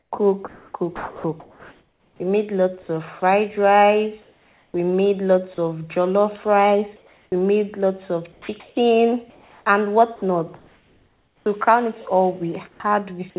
cook, cook, cook. We made lots of fried rice. We made lots of jollof rice. We made lots of chicken and whatnot. To crown it all, we had